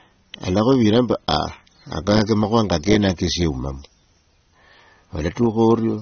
Alakhuvira mbu akenako, amakhuva nga kenako esye eumamo. Olatukha oryo